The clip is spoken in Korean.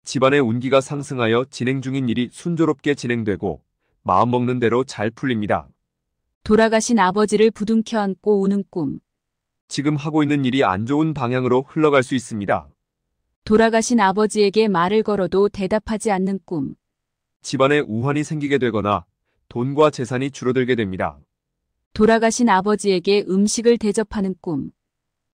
집안의 운기가 상승하여 진행 중인 일이 순조롭게 진행되고 마음먹는 대로 잘 풀립니다. 돌아가신 아버지를 부둥켜 안고 우는 꿈. 지금 하고 있는 일이 안 좋은 방향으로 흘러갈 수 있습니다. 돌아가신 아버지에게 말을 걸어도 대답하지 않는 꿈. 집안에 우환이 생기게 되거나 돈과 재산이 줄어들게 됩니다. 돌아가신 아버지에게 음식을 대접하는 꿈.